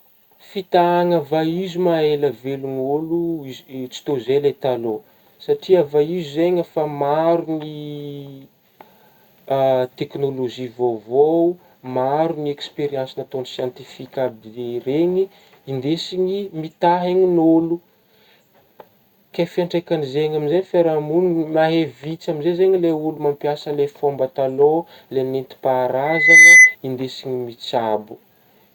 Fitahagna va izy mahelavelogno ôlo izy-i-tsy tôy zay le talôha satria zegny efa maro ny technologie vaovao maro ny eksperiansy nataogny siantifika aby regny indesigny mitahy aignign' ôlo, ke fetraikan'gny zegny amin'izey fiarahamonigny mehay vitsy amin'izey zegny le ôlo mampiasa le fômba talôha le nentim-paharazagna indesigny mitsabo,